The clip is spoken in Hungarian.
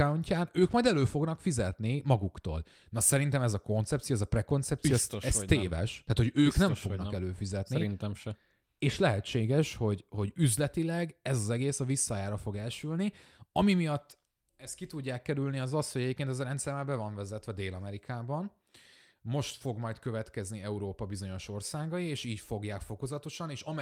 accountján, ők majd elő fognak fizetni maguktól. Na szerintem ez a koncepció, ez a prekoncepció, Biztos, ez, ez téves. Nem. Tehát, hogy ők Biztos, nem fognak nem. előfizetni. Szerintem se. És lehetséges, hogy, hogy üzletileg ez az egész a visszajára fog elsülni, ami miatt ezt ki tudják kerülni, az az, hogy egyébként ez a rendszer már be van vezetve Dél-Amerikában, most fog majd következni Európa bizonyos országai, és így fogják fokozatosan, és